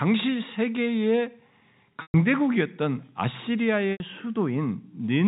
당시 세계의 강대국이었던 아시리아의 수도인